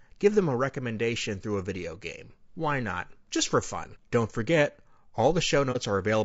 Give them a recommendation through a video game. Why not? Just for fun. Don't forget, all the show notes are available